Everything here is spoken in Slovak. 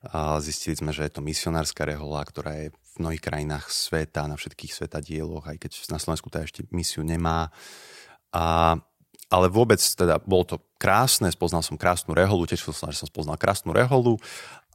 A zistili sme, že je to misionárska rehola, ktorá je v mnohých krajinách sveta, na všetkých sveta dieloch, aj keď na Slovensku tá ešte misiu nemá. A, ale vôbec teda bolo to krásne, spoznal som krásnu reholu, tešil som sa, že som spoznal krásnu reholu